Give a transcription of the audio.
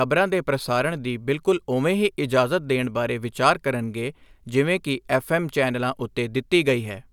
ਖ਼ਬਰਾਂ ਦੇ ਪ੍ਰਸਾਰਣ ਦੀ ਬਿਲਕੁਲ ਉਵੇਂ ਹੀ ਇਜਾਜ਼ਤ ਦੇਣ ਬਾਰੇ ਵਿਚਾਰ ਕਰਨਗੇ, ਜਿਵੇਂ ਕਿ ਐੱਫ਼ਐੱਮ ਚੈਨਲਾਂ ਉੱਤੇ ਦਿੱਤੀ ਗਈ ਹੈ।